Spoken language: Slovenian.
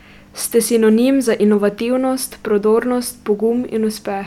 Ste sinonim za inovativnost, prodornost, pogum in uspeh.